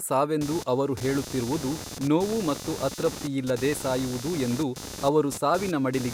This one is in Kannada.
ಸಾವೆಂದು ಅವರು ಹೇಳುತ್ತಿರುವುದು ನೋವು ಮತ್ತು ಅತೃಪ್ತಿಯಿಲ್ಲದೆ ಸಾಯುವುದು ಎಂದು ಅವರು ಸಾವಿನ ಮಡಿಲಿಗೆ